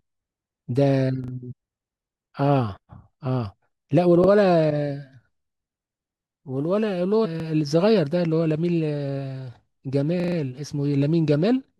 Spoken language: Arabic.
ده اه اه لا والولا والولا اللي هو الصغير ده اللي هو لامين آه، جمال اسمه ايه لامين جمال